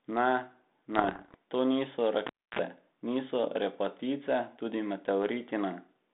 Ne, ne, to niso rakete, niso repatice, tudi meteoriti ne.